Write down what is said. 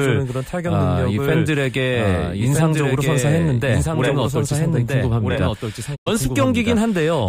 보여주는 그런 타격 능력을 아, 이 팬들에게 인상적으로 선사했는데 올해는 네. 어떨지 상당히 궁금합니다. 연습 경기긴 한데요.